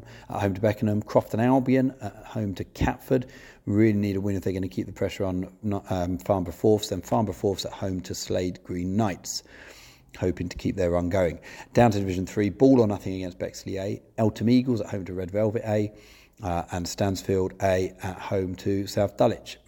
at home to Beckenham, Crofton Albion at home to Catford, Really need a win if they're going to keep the pressure on um, Farnborough Fourths. Then Farnborough Fourths at home to Slade Green Knights, hoping to keep their run going. Down to Division 3, ball or nothing against Bexley A. Eltham Eagles at home to Red Velvet A. Uh, and Stansfield A at home to South Dulwich